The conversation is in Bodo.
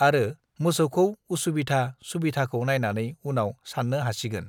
आरो मोसौखौ उसुबिधा सुबिधाखौ नायनानै उनाव सान्नो हासिगोन